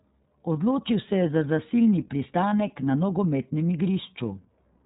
Odločil se je za zasilni pristanek na nogometnem igrišču.